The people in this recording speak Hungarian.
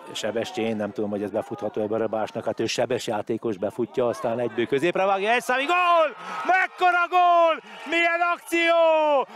Sebestyén, nem tudom, hogy ez befutható a Barabásnak, hát ő sebes játékos befutja, aztán egyből középre vágja, Elszávi, gól! Mekkora gól! milyen akció!